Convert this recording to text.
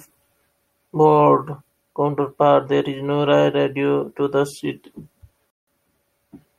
World counterpart, there is no ride audio to the seats.